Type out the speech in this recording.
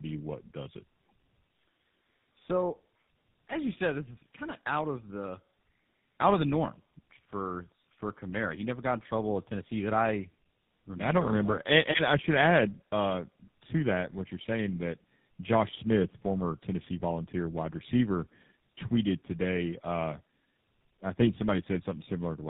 be what does it. So, as you said, this is kind of out of the out of the norm for for Kamara. He never got in trouble at Tennessee that I remember. I don't remember. Uh and, and I should add uh, to that what you're saying that Josh Smith, former Tennessee Volunteer wide receiver, tweeted today. Uh, I think somebody said something similar to what